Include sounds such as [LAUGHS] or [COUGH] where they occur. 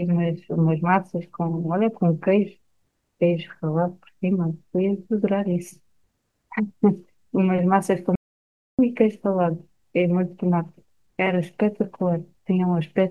umas, umas massas com, olha, com queijo. Queijo ralado por cima, eu ia adorar isso. [LAUGHS] Umas massas com e queijo ralado. E molho de tomate. Era espetacular. Tinha um aspecto